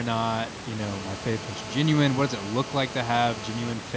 not, you know, my faith was genuine, what does it look like to have genuine